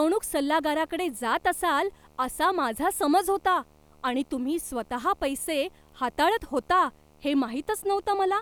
सल्लागाराकडे जात असाल असा माझा समज होता आणि तुम्ही स्वतः पैसे हाताळत होता हे माहीतच नव्हतं मला.